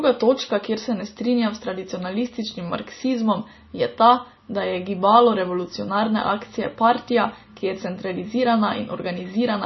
točka, kjer se ne strinjam s tradicionalističnim marksizmom, je ta, da je gibalo revolucionarne akcije partija, ki je centralizirana in organizirana